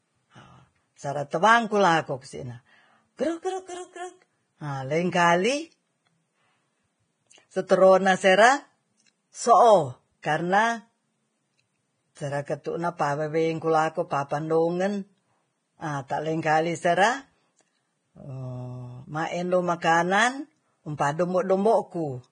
saratebangkulako senai kruk-kruk kruk-kruk lengkali seternonasera so'o karna terakatu napa wewingkilaku papandongen a lengkali sera ma endong makanan empardombo-dombo ku